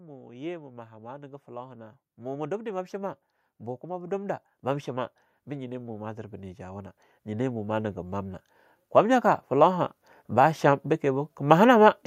mu ye ma maha ma nige fellauhana, mo ma dub dah mab shimah, boo kuma be dumda bam shima be nyina mo ma zirba ni ja wuna nyini mo ma nigib mamna kwamnyaka fellauha ba sham bekimbo ka mahanama